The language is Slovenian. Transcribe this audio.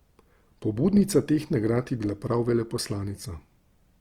Pobudnica teh nagrad je bila prav veleposlanica.